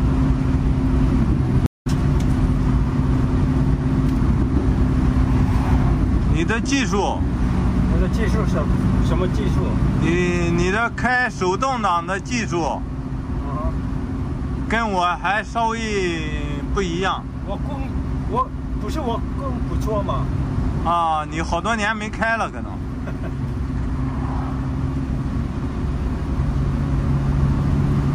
的技术，我的技术是，什么技术？你你的开手动挡的技术，啊，跟我还稍微不一样。我工，我不是我工不错吗？啊，你好多年没开了，可能。